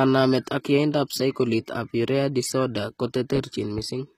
Kanaamet ak yaindab saikolit ab urea disoder koteterchin mising'